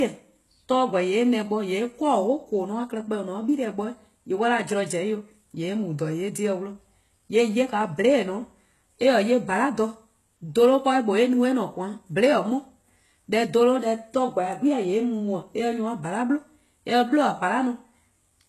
:mor glu gor :yee' eh na-ih bo eh 'kor-dih whole :koo-a klehkpeh or :ne-a gle bo-dih 'weh, :yee' :mor on 'da zorn zen 'o :yee' eh mu :dha eh :dhe-dih. :yee' :on 'ye :bhliin' 'weh :e, eh-' 'ye :bhala' dha, dholo-' 'de eh mlor eh no eh-a: :koan eh-a' :bliin'-a 'mo. Deh dholo-' deh glu gor-a :yee' eh mu mu eh 'hye nyor-a :bhala' 'blu, :mor eh 'blu :bhala'